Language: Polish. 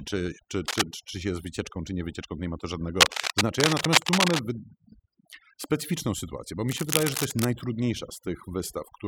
czy, czy, czy, czy się jest wycieczką, czy nie wycieczką, nie ma to żadnego znaczenia. Natomiast tu mamy specyficzną sytuację, bo mi się wydaje, że to jest najtrudniejsza z tych wystaw, które